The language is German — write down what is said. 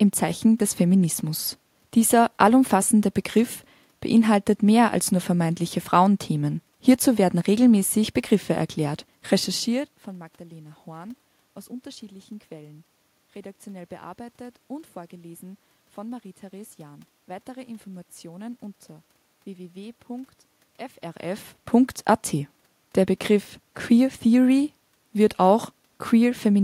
im Zeichen des Feminismus. Dieser allumfassende Begriff beinhaltet mehr als nur vermeintliche Frauenthemen. Hierzu werden regelmäßig Begriffe erklärt, recherchiert von Magdalena Horn aus unterschiedlichen Quellen, redaktionell bearbeitet und vorgelesen von Marie-Therese Jahn. Weitere Informationen unter www.frf.at. Der Begriff Queer Theory wird auch Queer